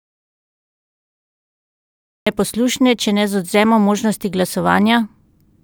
neposlušne, če ne z odvzemom možnosti glasovanja?